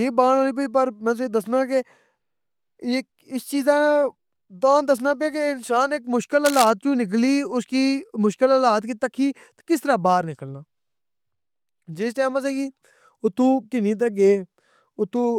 کے اس چیزاں کی تاں دسنا پیاں کے انسان ہیک مشکل حالات وچو نکلی اسکی، مشکل حالات نو تککی، کس طرح باہر نکلنا۔ جس ٹائم اسساں کی اتھوں کنئی تے گئے، اتھوں